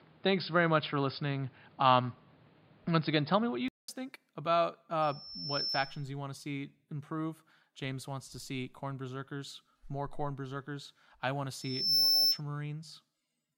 thanks very much for listening. Um, once again, tell me what you guys think about uh, what factions you want to see improve. James wants to see Khorne berserkers, more Khorne berserkers. I want to see more ultramarines